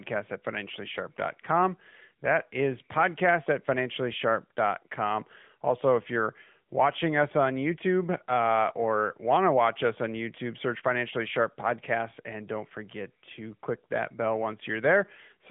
podcast at financiallysharp.com. That is podcast at financiallysharp.com. Also, if you're watching us on YouTube uh, or want to watch us on YouTube, search Financially Sharp Podcast. And don't forget to click that bell once you're there.